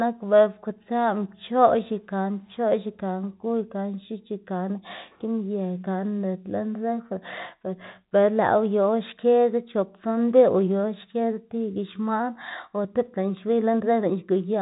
nak bela kutsëwná pchoꞌx ikaná pchoꞌx, ikaná gu, ikaná x̱ich, ikaná giꞌn yë ikaná nit lën refri be lëꞌwu yu or xkedzu chop tson mbidz or yu or xkedzu tibaga xman o tipta lën xwiy lën regri lëꞌná xyuyaꞌ